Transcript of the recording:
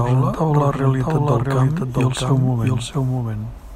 taula representava la realitat del camp i el seu moment.